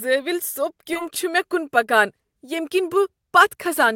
زٲوِیُل soup كیوم چھ مےٚ کٖن پکان ییٚمہ كِنۍ بہٕ پتھ كھسان